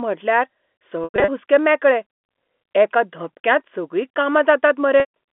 म्हटल्यार सगळे हुस्के मेकळे. एका धपक्यांत सगळीं कामां जातात मरे,